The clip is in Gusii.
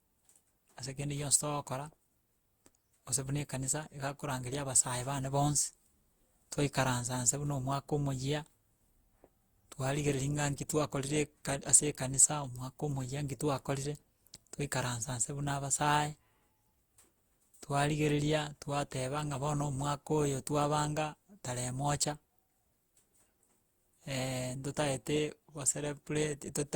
ase kende gionsi togokora, gose buna ekanisa iga nkorangeria abasae bane bonsi twaikaransa nse buna omwaka omoyia, twarigereria ng'a nki twakorire ka ase ekanisa omwaka omoyia nki twakorire, twaikaransa nse buna abasae, twarigereria twateba ng'a bono omwaka oyo twabanga tarehe moja ntotaete gocelebrate